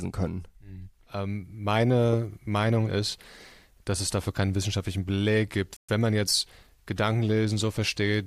können? Mhm. Ähm, meine Meinung ist, dass es dafür keinen wissenschaftlichen Beleg gibt. Wenn man jetzt Gedankenlesen so versteht